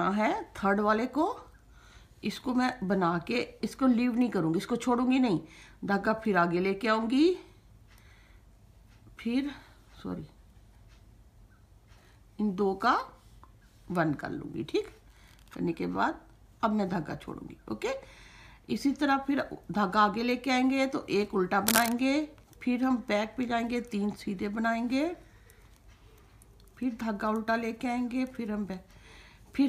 है थर्ड वाले को इसको मैं बना के इसको लीव नहीं करूँगी इसको छोड़ूंगी नहीं धागा फिर आगे लेके आऊँगी फिर सॉरी इन दो का वन कर लूँगी ठीक करने के बाद अब मैं धागा छोड़ूंगी ओके इसी तरह फिर धागा आगे लेके आएंगे तो एक उल्टा बनाएंगे फिर हम बैक पे जाएंगे तीन सीधे बनाएंगे फिर धागा उल्टा लेके आएंगे फिर हम बैक फिर